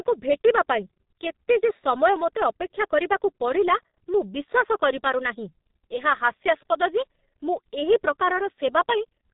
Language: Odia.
ଭେଟିବା ପାଇଁ କେତେ ଯେ ସମୟ ମୋତେ ଅପେକ୍ଷା କରିବାକୁ ପଡ଼ିଲା, ମୁଁ ବିଶ୍ୱାସ କରିପାରୁନାହିଁ! ଏହା ହାସ୍ୟାସ୍ପଦ ଯେ ମୁଁ ଏହି ପ୍ରକାରର ସେବା ପାଇଁ